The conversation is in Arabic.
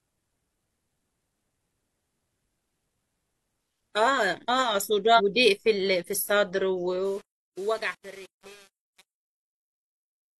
اه اه صداع وضيق في ال- في الصدر و- ووجع في الرجلين بعيد عني